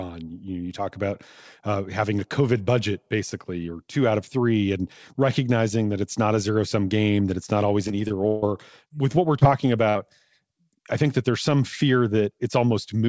on. You, you talk about uh, having a COVID budget, basically, or two out of three, and recognizing that it's not a zero sum game, that it's not always an either or. With what we're talking about, I think that there's some fear that it's almost moot